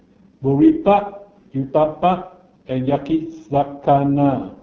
Boribap Uthapam and Yakizakana